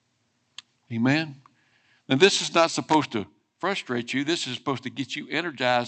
Amen. And this is not supposed to frustrate you. This is supposed to get you energized